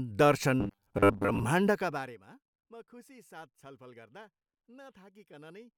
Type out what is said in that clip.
दर्शन र ब्रह्माण्डका बारेमा म खुसीसाथ छलफल गर्दा नथाकिकन नै